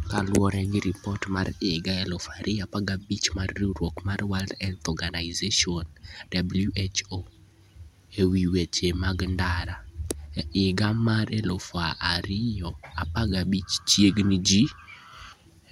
Kaluwore gi ripot mar higa 2015 mar riwruok mar World Health Organization (WHO) e wi weche mag ndara: E higa mar 2015, chiegni ji